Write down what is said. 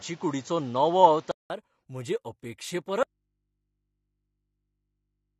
रांदचीकूडीचो नवो अवतार म्हजे अपेक्षे परस